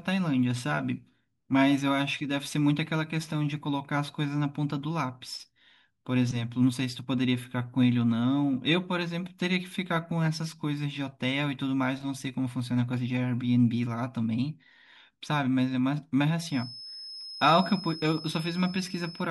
Tailândia, sabe? Mas eu acho que deve ser muito aquela questão de colocar as coisas na ponta do lápis. Por exemplo, não sei se tu poderia ficar com ele ou não. Eu, por exemplo, teria que ficar com essas coisas de hotel e tudo mais. Não sei como funciona a coisa de Airbnb lá também, sabe? Mas é mais, mas assim, ó. Algo que eu, pu- eu só fiz uma pesquisa por